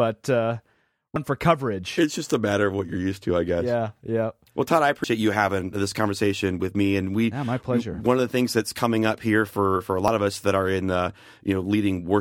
but uh, run for coverage. It's just a matter of what you're used to, I guess. Yeah, yeah. Well, Todd, I appreciate you having this conversation with me, and we. Yeah, my pleasure. One of the things that's coming up here for for a lot of us that are in the uh, you know leading worship